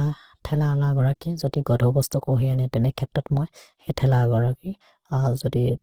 अल बरकि, जोति गधोबस्तोक् ओहेअने तेने केप्तोत् मोइ, हेइ थेल अल बरकि, जोति